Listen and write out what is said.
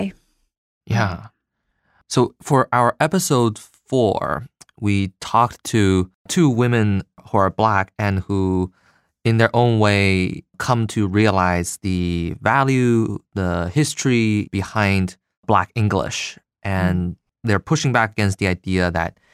Yeah. So for our episode four, we talked to two women who are black and who, in their own way, come to realize the value, the history behind black English. And they're pushing back against the idea that